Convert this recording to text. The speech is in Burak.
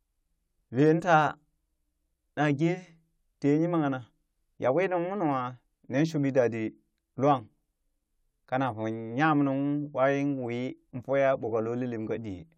vee taa naa gee tiyee yimanna ya wii nuŋ ung nua nan shiɓi dadit luang kana nyaam nunghung wan wii infoya ɓoka lole lem ka ɗii